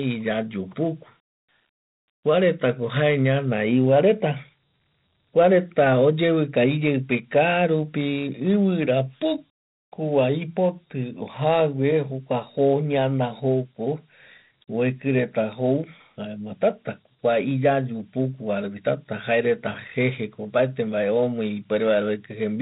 iyayu puku, kua retako jae ñana iu reta, kua reta oyevika iyeipe kaarupi ivira pukuva ipoti jague jokua jo ñana joko oeki reta jou jaema tätako iyayu pukuva rupiko täta jae reta jejeko opaete mbae omii ipuere vaera oeki